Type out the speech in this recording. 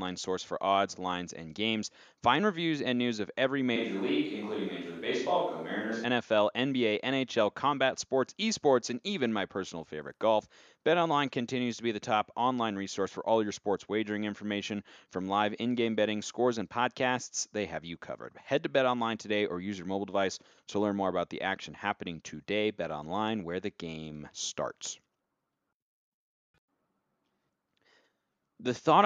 source for odds, lines, and games. Find reviews and news of every major league, including Major League Baseball, Go Mariners, NFL, NBA, NHL, combat sports, esports, and even my personal favorite, golf. BetOnline continues to be the top online resource for all your sports wagering information, from live in-game betting, scores, and podcasts. They have you covered. Head to BetOnline today or use your mobile device to learn more about the action happening today. BetOnline, where the game starts. the thought